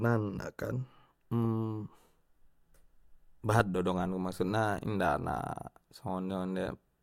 na kan, bahat do dongan on maksudna inda na songonon